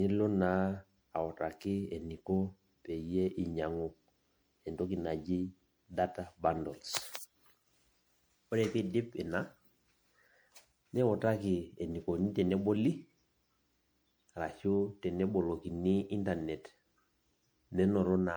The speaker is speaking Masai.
nilo naa autaki eniko peyie inyang'u entoki naji data bundles. Ore pidip ina, niutaki enikoni teneboli arashu tenebolikini Internet menoto